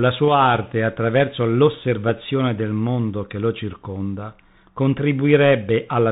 la sua arte attraverso l'osservazione del mondo che lo circonda, contribuirebbe alla